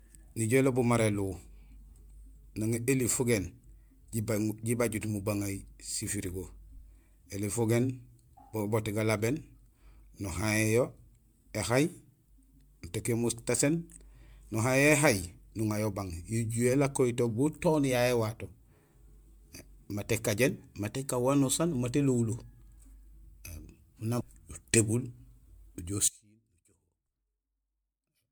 Nijool ilobul mara éluw. Nang éli fubéén, jibajut mubaŋay sifirigo. Ēli fugéén bo boot galabéén, nuhayéén yo éhay, nutéék yo muyaséén, nuhayin yo éhay, nuŋayo ubang. Ējuhé élakoyito bu toon yayé éwato maat ékajéén, mat ékaan wanusaan, mat élowulo. Nak utébul nujoow